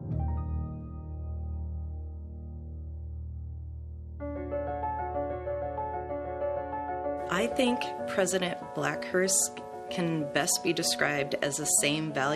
I think President Blackhurst can best be described as the same